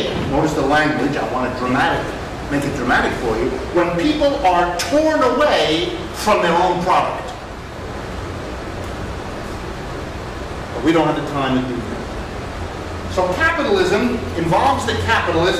Notice the language, I want to dramatic, make it dramatic for you. When people are torn away from their own product. But we don't have the time to do that. So capitalism involves the capitalist